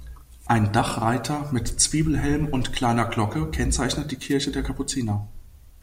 Ein Dachreiter mit Zwiebelhelm und kleiner Glocke kennzeichnet die Kirche der Kapuziner.